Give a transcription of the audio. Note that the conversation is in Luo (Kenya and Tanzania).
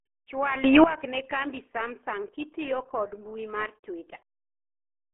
chwal ywak ne kambi samsung kitiyo kod mbui mar twita